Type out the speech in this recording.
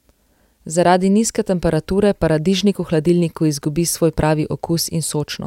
Zaradi nizke temperature paradižnik v hladilniku izgubi svoj pravi okus in sočnost.